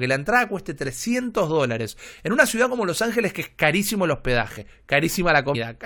que la entrada cueste 300 dólares, en una ciudad como Los Ángeles que es carísimo el hospedaje, carísima la comida,